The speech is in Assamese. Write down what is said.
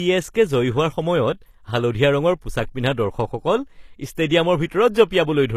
চি.এছ.কে. জয়ী হোৱাৰ সময়ত হালধীয়া ৰঙৰ পোচাক পিন্ধা দৰ্শকসকল ষ্টেডিয়ামৰ ভিতৰত জপিয়াবলৈ